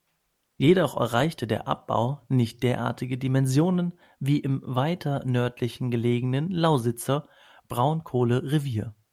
Jedoch erreichte der Abbau nicht derartige Dimensionen wie im weiter nördlich gelegenen Lausitzer Braunkohlerevier.